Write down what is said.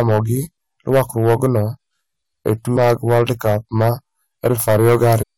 gi rwakruogno e tuke mag World Cup ma aluf ariyo gi ariyo.